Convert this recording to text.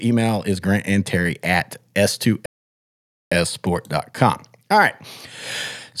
email is grant and terry at s2ssport.com. All right.